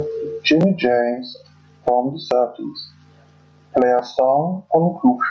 Jimmy James from the thirties, play a song on Groove